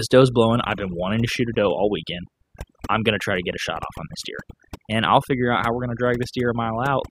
doe's blowing. I've been wanting to shoot a doe all weekend. I'm going to try to get a shot off on this deer. And I'll figure out how we're going to drag this deer a mile out